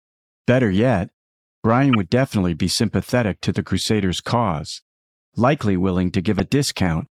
Better yet, Brian would definitely be sympathetic to the Crusaders' cause, likely willing to give a discount